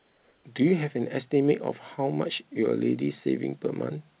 do you have an estimate of how much you're already saving per month